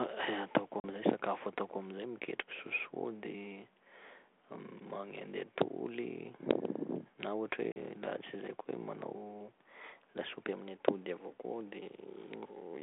Ataoko am'zay- sakafo ataoko am'zay miketriky sosoa de magnendy atoly, na ohatry hoe laha tsy zay koa hoe manao lasopy amin'ny atody avao koa aho de igny ro